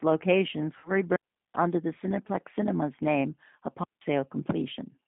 locations rebranded under the Cineplex Cinemas name upon sale completion.